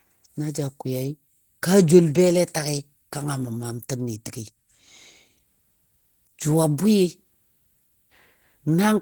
kwɛyai, kaa joul bele tagɨ kangə mə maam tənde təgai. Jʊ a bwɨ nan